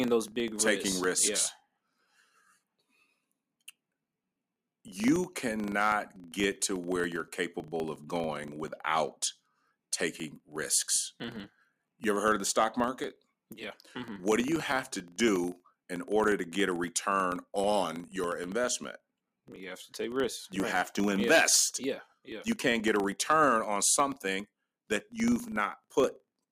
those big risks. taking risks? Yeah you cannot get to where you're capable of going without taking risks. Mm-hmm. You ever heard of the stock market? Yeah. Mm-hmm. What do you have to do in order to get a return on your investment? You have to take risks. You right. have to invest. Yeah. yeah. yeah. You can't get a return on something that you've not put